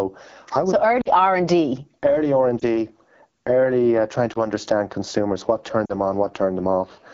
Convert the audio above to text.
I would so early R and D, early R and D, early uh, trying to understand consumers, what turned them on, what turned them off,